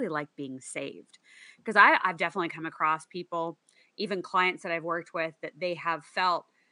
like being saved," because I've definitely come across people, even clients that I've worked with, that they have felt